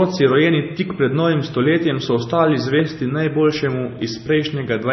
Otroci, rojeni tik pred novim stoletjem, so ostali zvesti najboljšemu iz prejšnjega,